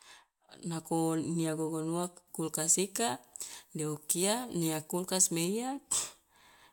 nako nia gogon ua kulkas ika de o kia nia kulkas meiya